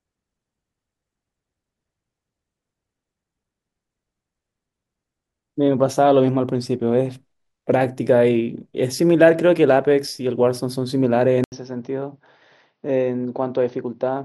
Me pasaba lo mismo al principio, es práctica y es similar, creo que el Apex y el Warzone son similares en ese sentido, en cuanto a dificultad.